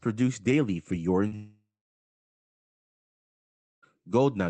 produced daily for your gold